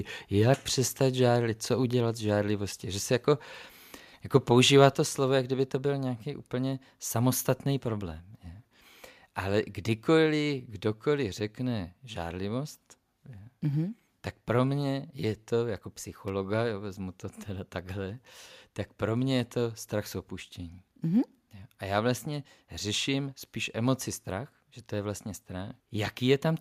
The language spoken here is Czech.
jak přestat žárlit, co udělat s žárlivostí. Že se jako, jako používá to slovo, jak kdyby to byl nějaký úplně samostatný problém. Ale kdykoliv, kdokoliv řekne žárlivost, mm-hmm. tak pro mě je to, jako psychologa, jo, vezmu to teda takhle, tak pro mě je to strach z opuštění. Mm-hmm. A já vlastně řeším spíš emoci strach, že to je vlastně strach. Jaký je tam